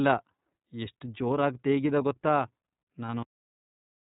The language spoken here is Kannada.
ಇಲ್ಲ. ಎಷ್ಟ್ ಜೋರಾಗ್ ತೇಗಿದ ಗೊತ್ತಾ, ನಾನವ್ನ್